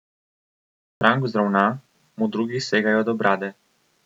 Frank vzravna, mu drugi segajo do brade.